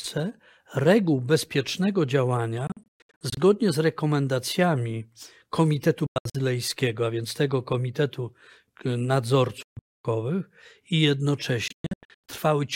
reguł bezpiecznego działania zgodnie z rekomendacjami Komitetu Bazylejskiego, a więc tego komitetu, nadzorców bankowych i jednocześnie trwały